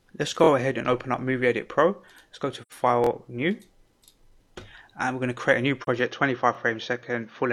Let's go ahead and open up Movie Edit Pro. Let's go to File, New and we're going to create a new project 25 frames a second full